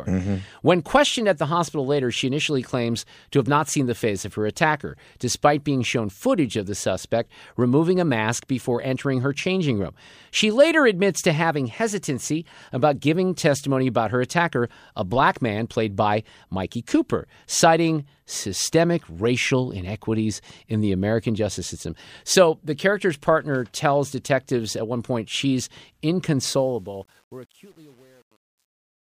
Mm-hmm. When questioned at the hospital later, she initially claims to have not seen the face of her attacker, despite being shown footage of the suspect removing a mask before entering her changing room. She later admits to having hesitancy about giving testimony about her attacker, a black man played by Mikey Cooper, citing systemic racial inequities in the American justice system. So the character's partner tells detectives at one point she's inconsolable. We're acutely aware of the systemic